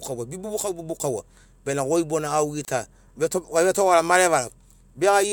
bubukaua bena goi bona au gita vetogara marevara be